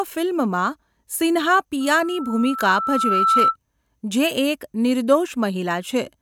ફીલ્મમાં સિન્હા પિયાની ભૂમિકા ભજવે છે, જે એક નિર્દોષ મહિલા છે